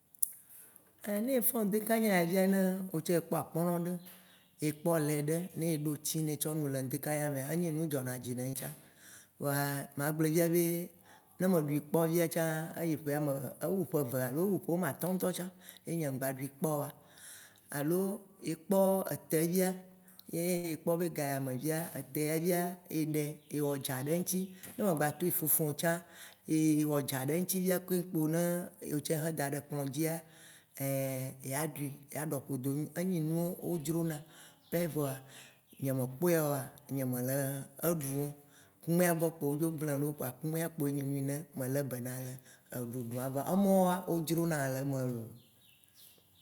ne fɔ̃ ŋdekĩgni ya fia, ne wò tsĩ ekpɔ akpɔnɔ ɖe, ekpɔ lait ɖe ne ɖo tsi ye etsɔ nu le ŋdekĩgni mea, enye nu dzɔnadzi ne ŋtsã. Vɔa magblɔe via be, nmeɖui kpɔ via tsa eyi ƒe ame ewu ƒe ame eve alo ewu ƒe ame atɔ̃ ŋtɔtsã ye nye ŋgba ɖui kpɔ oa. Alo ye kpɔ ete via ye ekpɔ be ga ya me via, ete ya via ye ɖɛ, ye wɔ dza ɖe eŋti, ne me gba toe fufu o tsã ye wɔ dza ɖe eŋti via keŋ kpo ne wò tsãe axɔ da ɖe kplɔ̃ dzia, ya ɖui, ya ɖɔ ƒodo, enye nuwo wodzro nam pɛ voa, nye me kpɔɛ oa, nye me le eɖu o. Kumea gbɔ kpo wo dzo gblem ɖo kpoa, kumea kpoe nyi nu yi ne mele be na le ɖuɖu vɔa emɔwoa wodzro nam le eme loo.